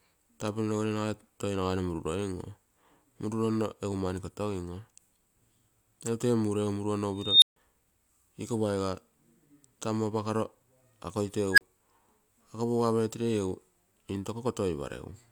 Tapinolo nagai toi mururoiom oo mururonno egu mani kotogim. Egu tee mureugu upiro egu tamu apa karo, ako ite egu taa pogaa birthday egu intoko kotoiparo.